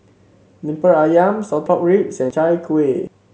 lemper ayam Salted Pork Ribs and Chai Kueh